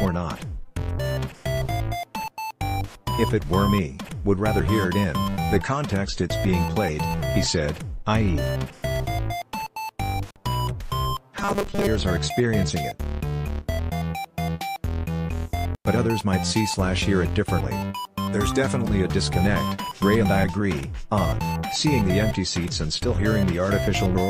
or not. If it were me, would rather hear it in, the context it's being played, he said, i.e. How the players are experiencing it. But others might see slash hear it differently. There's definitely a disconnect, Rae and I agree, on seeing the empty seats and still hearing the artificial roar